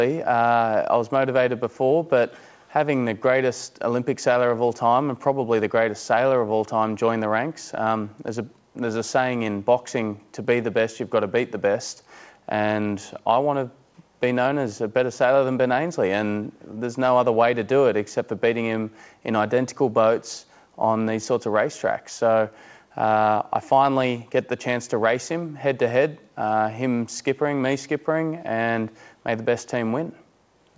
Uh, I was motivated before, but having the greatest Olympic sailor of all time and probably the greatest sailor of all time join the ranks. Um, there's, a, there's a saying in boxing, to be the best, you've got to beat the best. And I want to be known as a better sailor than Ben Ainslie. And there's no other way to do it except for beating him in identical boats on these sorts of racetracks. So uh, I finally get the chance to race him head to head, him skippering, me skippering, and may the best team win.